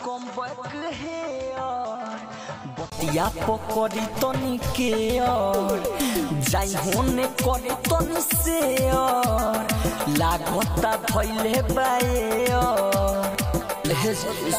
कम बक हे और बतिया पकड़ी तन के और जाई होने करे तन से और लागता भइले बाए और